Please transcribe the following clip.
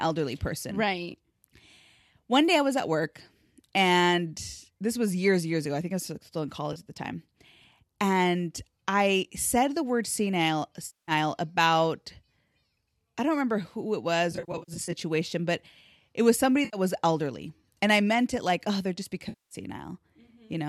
elderly person. Right. One day I was at work and this was years years ago. I think I was still in college at the time. And I said the word senile senile about I don't remember who it was or what was the situation, but it was somebody was elderly. And I meant it like, oh, they're just becoming senile, mm-hmm. you know?